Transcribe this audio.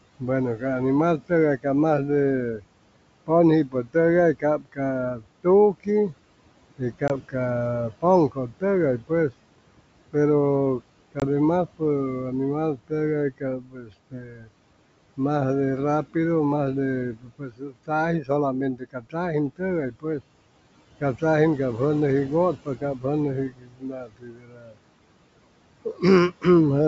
Bueno ca animal tʉgay ca masde pʉnjipʉtʉgay cap ca tuqui y cap ca pʉncʉtʉgay pues pero ca demaspʉ animal tʉgay cap este mesde rapidu masde solamante ca tzajin pues ca tzajin cap jʉnʉji wʉtpa cap jʉnʉji nati verda jʉnʉji